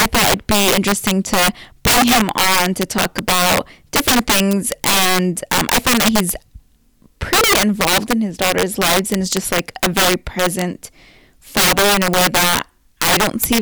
thought it'd be interesting to bring him on to talk about different things. And um, I find that he's pretty involved in his daughter's lives and is just like a very present father in a way that I don't see